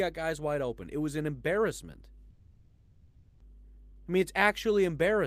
got guys wide open. It was an embarrassment. I mean, it's actually embarrassing.